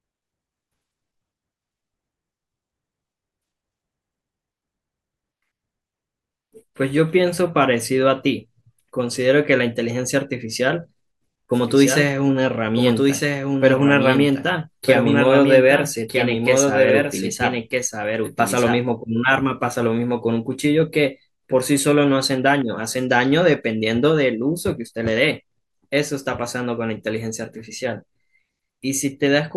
Pues yo pienso parecido a ti. Considero que la inteligencia artificial, como tú dices, es una herramienta, pero es una herramienta que a mi modo de ver se tiene que saber utilizar. Pasa lo mismo con un arma, pasa lo mismo con un cuchillo, que por sí solo no hacen daño, hacen daño dependiendo del uso que usted le dé. Eso está pasando con la inteligencia artificial. Y si te das